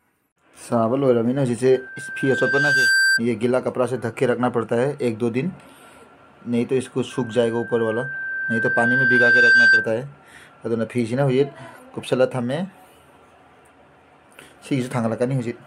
सावल और ना जिसे इस पर ना से ये गीला कपड़ा से धक्के रखना पड़ता है एक दो दिन नहीं तो इसको सूख जाएगा ऊपर वाला नहीं तो पानी में भिगा के रखना पड़ता है ना फीस ना हुई कुपसला था मैं थमे का नहीं हुई